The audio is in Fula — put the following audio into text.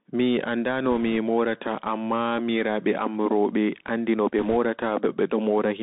Mi anda nomi morata amma miraaɓe am roɓe andi noɓe morata ɓo ɓedo mora